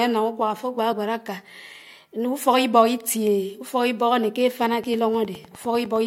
énáñùkwák áfò awágwád aka, nùùfókibók itiehe,